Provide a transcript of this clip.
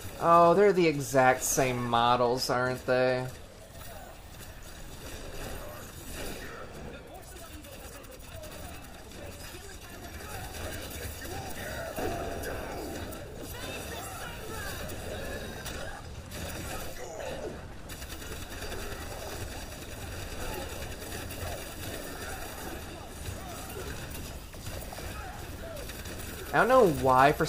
Oh, they're the exact same models, aren't they? I don't know why, for